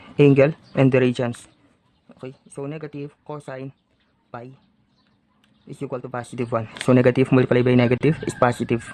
angle, and the radians. Okay, so negative cosine pi is equal to positive 1. So negative multiplied by negative is positive.